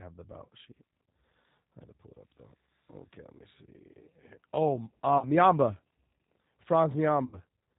have the bout sheet. I had to pull it up though. Okay, let me see. Oh, uh, Mlambo, Frans Mlambo.